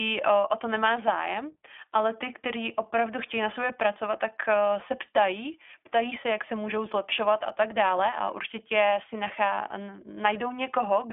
o, o to nemá zájem, ale ty, kteří opravdu chtějí na sobě pracovat, tak o, eh, se ptají, ptají se, jak se můžou zlepšovat a tak dále a určitě si nachá, najdou někoho,